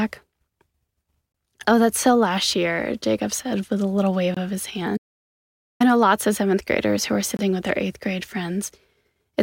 Oh, that's so last year, Jacob said with a little wave of his hand. I know lots of seventh graders who are sitting with their eighth grade friends.